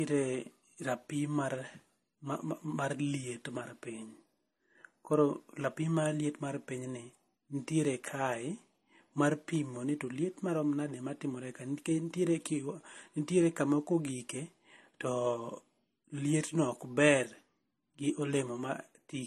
nitiere rapim mar mar liet mar piny, koro rapim marliet mar pinyni nitiere kae mar pimoni to liet marom nade matimore kae nikech nitiere kama kogike to lietno okber gi olemo ma ti